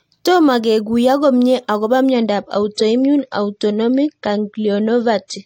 Tomo kekuyo komie akopo miondop autoimmune autonomic ganglionopathy?